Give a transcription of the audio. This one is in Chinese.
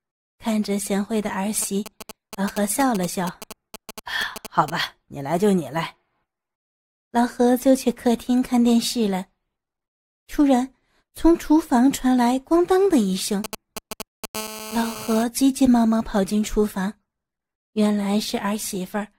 看着贤惠的儿媳，老何笑了笑：“好吧，你来就你来。”老何就去客厅看电视了。突然，从厨房传来“咣当”的一声。老何急急忙忙跑进厨房，原来是儿媳妇儿